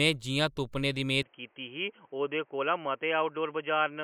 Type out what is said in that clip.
में जिʼयां तुप्पने दी मेद कीती ही, ओह्दे कोला मते आउटडोर बजार न।